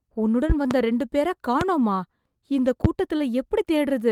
உன்னுடன் வந்த ரெண்டு பேரை காணோமா... இந்த கூட்டத்துல எப்டி தேடறது...